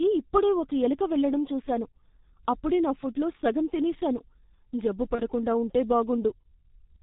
ఇప్పుడే ఒక ఎలుక వెళ్ళడం చూసాను. అప్పుడే నా ఫుడ్ లో సగం తినేసాను. జబ్బు పడకుండా ఉంటే బాగుండు.